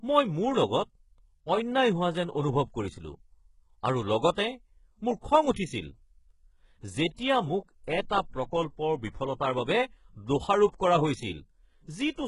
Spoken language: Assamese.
মই মোৰ লগত অন্যায় হোৱা যেন অনুভৱ কৰিছিলো আৰু লগতে মোৰ খং উঠিছিল যেতিয়া মোক এটা প্ৰকল্পৰ বিফলতাৰ বাবে দোষাৰোপ কৰা হৈছিল যিটো